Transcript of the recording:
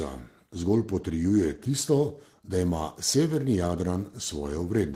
zgolj potrjuje tisto, da ima severni Jadran svojo